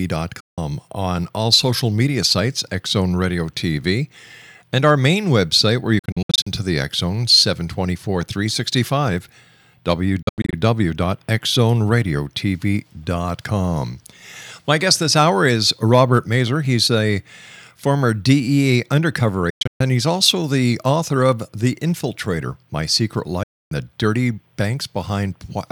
On all social media sites, X Zone Radio TV. And our main website where you can listen to the X Zone 724 365 www.xzoneradiotv.com. My guest this hour is Robert Mazur. He's a former DEA undercover agent, and he's also the author of The Infiltrator My Secret Life the Dirty Banks Behind